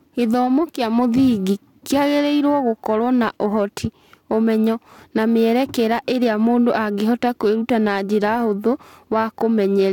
gĩthomo kĩa mũthingi kĩagĩrĩirũo gũkorũo na ũhoti, ũmenyo, na mĩerekera ĩrĩa mũndũ angĩhota kwĩruta na njĩra hũthũ wa kũmenyeria.